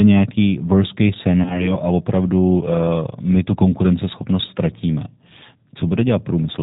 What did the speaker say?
nějaký worst case scenario a opravdu eh, my tu konkurenceschopnost ztratíme, co bude dělat průmysl